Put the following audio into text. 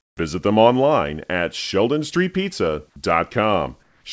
Visit them online at sheldonstreetpizza.com.